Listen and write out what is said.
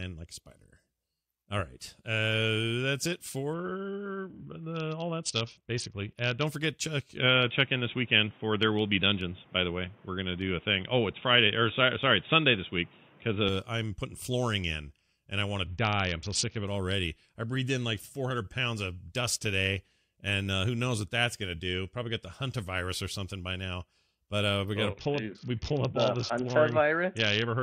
yeah. like a spider. All right. Uh, that's it for the, all that stuff, basically. Uh, don't forget, check, uh, check in this weekend for There Will Be Dungeons, by the way. We're going to do a thing. Oh, it's Friday, or sorry, sorry it's Sunday this week because uh, I'm putting flooring in and I want to die. I'm so sick of it already. I breathed in like 400 pounds of dust today, and uh, who knows what that's going to do. Probably got the virus or something by now. But uh, we got to oh, pull geez. up, we pull up the all this flooring. Huntavirus? Yeah, you ever heard